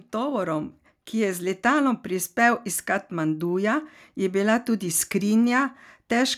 tovorom, ki je z letalom prispel iz Katmanduja, je bila tudi skrinja, težka